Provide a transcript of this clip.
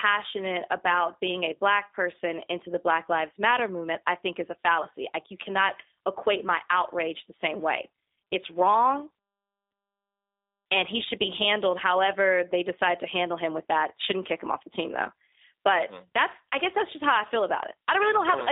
passionate about being a black person into the Black Lives Matter movement, I think is a fallacy. Like you cannot equate my outrage the same way. It's wrong. And he should be handled however they decide to handle him with that. It shouldn't kick him off the team though. But mm. that's, I guess that's just how I feel about it. I don't really don't have mm.